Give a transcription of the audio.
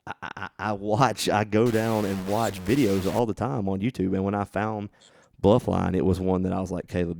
I, I, I watch i go down and watch videos all the time on youtube and when i found bluffline it was one that i was like caleb